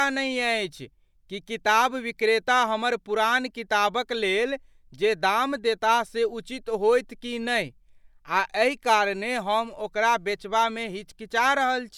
नहि अछि कि किताब विक्रेता हमर पुरान किताबक लेल जे दाम देताह से उचित होयत कि नहि, आ एहि कारणेँ हम ओकरा बेचबामे हिचकिचा रहल